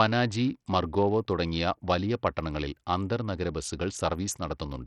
പനാജി, മർഗോവോ തുടങ്ങിയ വലിയ പട്ടണങ്ങളിൽ അന്തർ നഗര ബസുകൾ സർവീസ് നടത്തുന്നുണ്ട്.